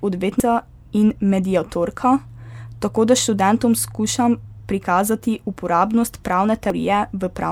odvetnica in mediatorka, tako da študentom skušam prikazati uporabnost pravne teorije v